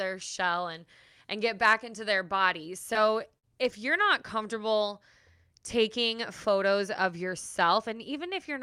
their shell and and get back into their bodies. So if you're not comfortable, taking photos of yourself and even if you're